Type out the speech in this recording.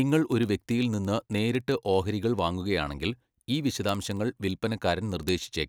നിങ്ങൾ ഒരു വ്യക്തിയിൽ നിന്ന് നേരിട്ട് ഓഹരികൾ വാങ്ങുകയാണെങ്കിൽ, ഈ വിശദാംശങ്ങൾ വിൽപ്പനക്കാരൻ നിർദ്ദേശിച്ചേക്കാം.